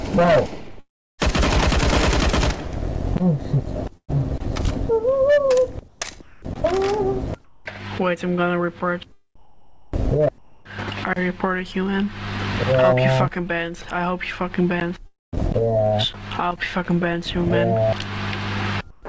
go. Wait, I'm gonna report. Yeah. I report a human. Yeah. I hope you fucking bans. I hope you fucking bans. Yeah. I hope you fucking bans, human. Yeah.